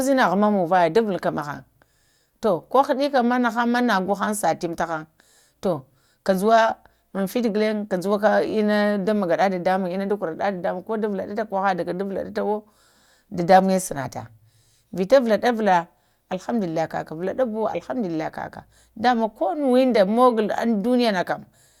ushinaha muŋ vaya da vutka ma haŋ to ko hənika ma nahaŋ me nago sa immə tahaŋ to kajuwa in fətə gulaŋya kajuwa ka ina a magaɗata dadamuŋm ina da koraɗa dadamuŋm ko davuɗata dadamuŋa sanata vita vulaɗavula alhamdulillahi kaka vita valaɗaɓowo alhamdulillahi kaka da ma ko nuwan da ɗamogol am duniya na kam